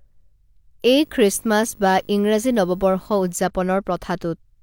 এই খ্ৰীষ্টমাছ বা ইংৰাজী নৱবৰ্ষ উদযাপনৰ প্ৰথাটোত